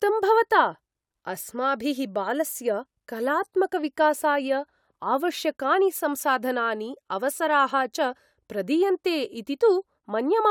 भवता? अस्माभिः बालस्य कलात्मकविकासाय आवश्यकानि संसाधनानि अवसराः च प्रदीयन्ते इति तु